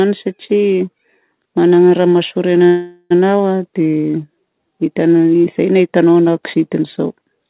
satria magnana raha mahasorena anahy aho dia mety izay no ahitanao anahy kizintina izao.